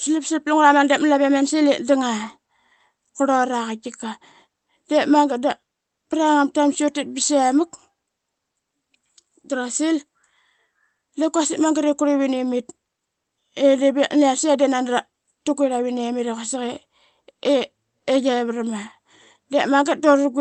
de ma laviam yansil ip qurlivin imit. I nani ra guirl avin nemit i quasik i vin yane. De magat. durarl